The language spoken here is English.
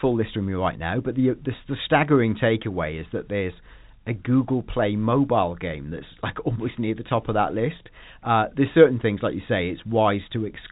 full list with me right now, but the the, the staggering takeaway is that there's a Google Play mobile game that's like almost near the top of that list. Uh, there's certain things, like you say, it's wise to